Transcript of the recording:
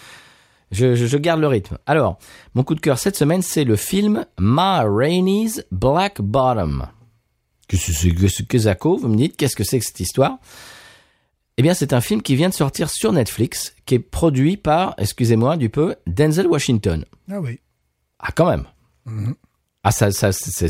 Je, garde le rythme. Alors, mon coup de cœur cette semaine, c'est le film Ma Rainey's Black Bottom. Qu'est-ce que Zako Vous me dites, qu'est-ce que c'est que cette histoire Eh bien, c'est un film qui vient de sortir sur Netflix, qui est produit par, excusez-moi du peu, Denzel Washington. Ah oui. Ah, quand même. Mhm. Ah, ça,